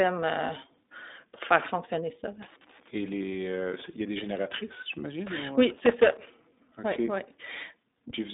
pour faire fonctionner ça. Et les, il y a des génératrices, j'imagine? Oui, c'est ça. OK. Oui, puis vous